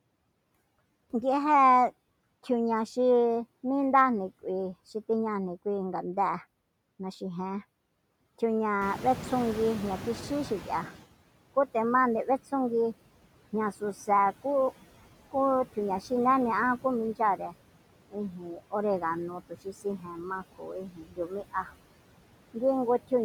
Nguije tjiuña xi nindajni k'ui xi tijñajni kui ngandée naxijen tjiuña b'etsjungui jña kixí xik'ia ku nde mande b'etsjungui jña suse ku- ku tjiuña xiné ña'a ku minchyare oregano tuxi sijen ma kjo ijin ndiumi'a nguingu tjiuña